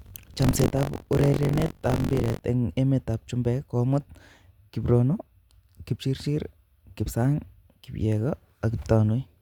Chomset ab urerenet ab mbiret eng emet ab chumbek komuut 17.07.2020: Pogba, Havertz, Tagliafico, Sarr, Thiago.